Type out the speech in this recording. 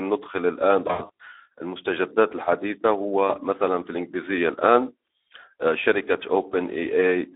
ندخل الآن بعض المستجدات الحديثة هو مثلا في الإنجليزية الآن شركة أوبن إي إي